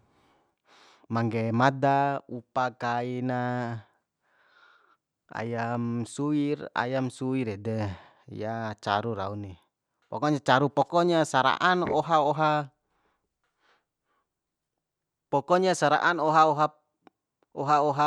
mangge mada upa kai na ayam suwir ayam suwir ede ya caru rau ni pokonya caru pokonya sara'an oha oha pokonya sara'an oha oha oha oha